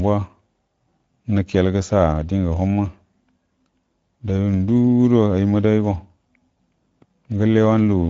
kumbuwa nikiyal gə saga dingə humma dauyu anduu gudo ayi mbədaigo ngalle wannə lugugo